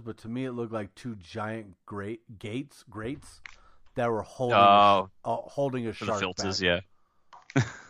but to me it looked like two giant great gates grates that were holding a, oh. uh, holding a shark. The filters, yeah. like